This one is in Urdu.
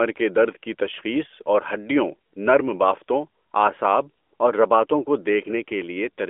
کے درد کی تشخیص اور ہڈیوں، نرم بافتوں، اعصاب اور رباطوں کو دیکھنے کے لیے